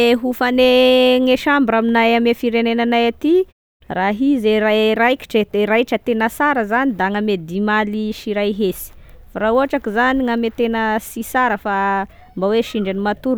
hofane gne chambre aminay ame firenenanay aty, raha izy raikitra e, de raitra tena sara zany da agny ame dimy aly sy ray hesy, fa raha ohatra ko zany gna ame tena sy sara fa mba hoe sendra ny matory